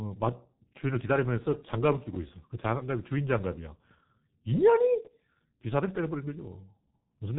어, 맛, 주인을 기다리면서 장갑을 끼고 있어. 그 장갑이 주인 장갑이야. 인연이? 기사를 때려버린 거죠. 무슨